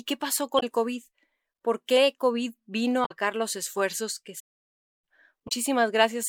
qué pasó con el COVID. ¿Por qué COVID vino opacar los esfuerzos que se Muchísimas gracias